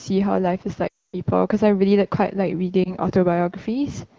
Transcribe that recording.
see how life is like people cause I really like quite like reading autobiographies